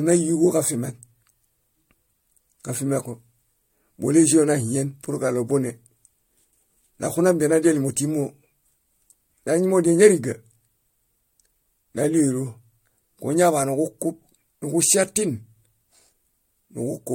náyuġuġafimen, kafimẽko. Bóleĵoo nahien purġaɭo bóne. Naxunambenadialimo. Nañimodial ñariga, naɭii óiro. Kuñaḃanuġukub, niġuŝiatin nuġukub.